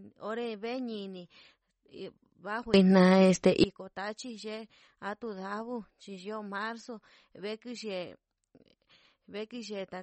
onré vee ñini hi vanguina este viko tachi yee atudavu chí yo'ó marzo vekiyee, veki yee